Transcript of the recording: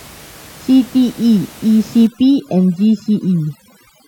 C T E E C P and G C E